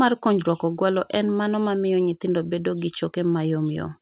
mar kunjruok ogwalo en mano mamiyo nyithindo bedo gi choke ma yom yom